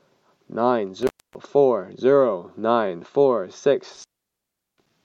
nine four zero nine four six